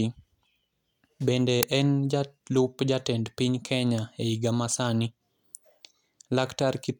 bende en jalup jatend piny Kenya e higa masani. Laktar